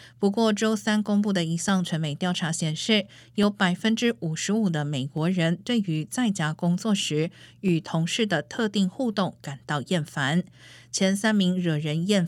不过，周三公布的一项全美调查显示，有百分之五十五的美国人对于在家工作时与同事的特定互动感到厌烦。前三名惹人厌